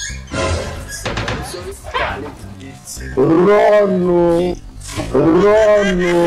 C'est la même chose. Rono, Rono.